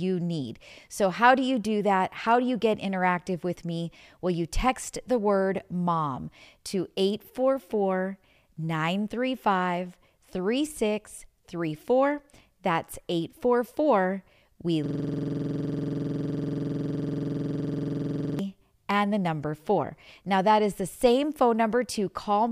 you need. So, how do you do that? How do you get interactive with me? Well, you text the word mom to 844 935 36 four. That's 844. We D and the number four. Now, that is the same phone number to call